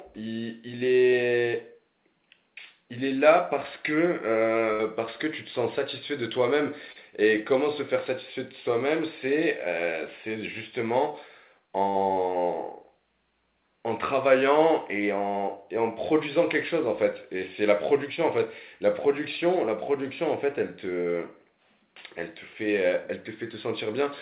il, il est il est là parce que, euh, parce que tu te sens satisfait de toi-même. Et comment se faire satisfait de soi-même, c'est euh, c'est justement en, en travaillant et en, et en produisant quelque chose, en fait. Et c'est la production, en fait. La production, la production, en fait, elle te, elle te fait, euh, elle te fait te sentir bien.